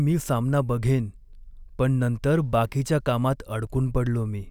मी सामना बघेन पण नंतर बाकीच्या कामात अडकून पडलो मी.